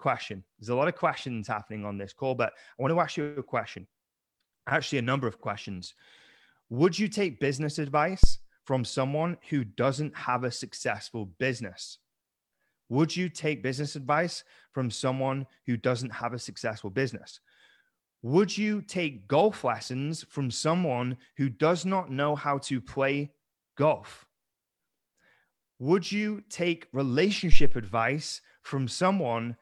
question. There's a lot of questions happening on this call, but I want to ask you a question. Actually, a number of questions. Would you take business advice from someone who doesn't have a successful business? Would you take business advice from someone who doesn't have a successful business? Would you take golf lessons from someone who does not know how to play golf? Would you take relationship advice from someone